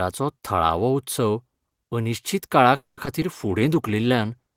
थळावो उत्सव अनिश्चित काळाखातीर फुडें धुकलिल्ल्यान